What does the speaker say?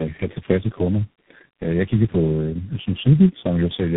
have tilfredse kunder. Øh, jeg kigger på øh, Suzuki, som jo sælger